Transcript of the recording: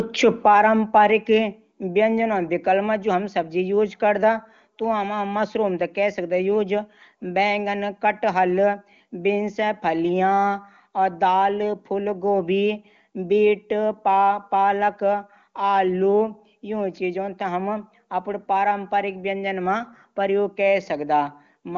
कुछ पारम्परिक व्यजनों रूप मा हम सब्जी यूज करदा त्वां हम मसरूम थै कै सकदा यूज बैगन कटहल बींनस फलियां। दाल गोबी बीट पालक आलू यूं चीजों तै हम पारम्परिक व्यजन मा प्रयोग कै सकदा